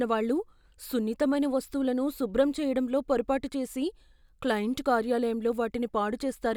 వచ్చినవాళ్ళు సున్నితమైన వస్తువులను శుభ్రం చేయడంలో పొరపాటు చేసి క్లయింట్ కార్యాలయంలో వాటిని పాడుచేస్తారని